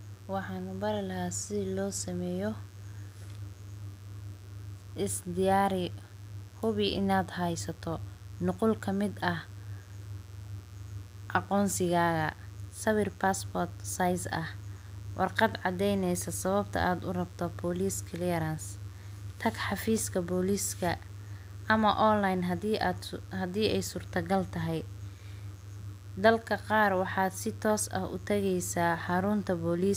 Waxaan Bari lahaa sida loo sameeyo is diyaari hubi inaan haysato aqoonsiga warqad cadeyneyso sababta aad rabto waxaad tageysa xarunta booliska